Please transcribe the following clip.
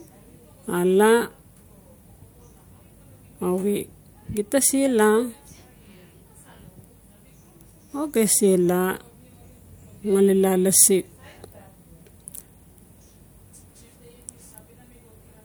a la a we gita se la o ge se la ngali la lasi,